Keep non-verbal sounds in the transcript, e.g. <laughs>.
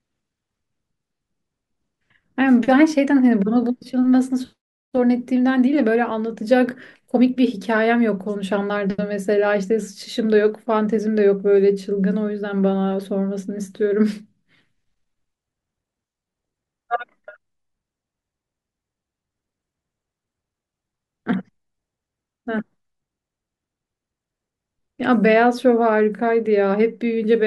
Yani ben şeyden hani bana bulaşılmasını sorun ettiğimden değil de böyle anlatacak komik bir hikayem yok konuşanlarda mesela işte sıçışım da yok fantezim de yok böyle çılgın o yüzden bana sormasını istiyorum. <laughs> Heh. Ya Beyaz Şov harikaydı ya. Hep büyüyünce